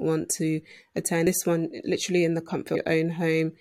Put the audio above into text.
want to attend. this one, literally in the comfort your own home,